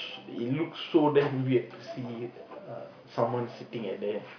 it looks so damn weird to see err someone sitting at there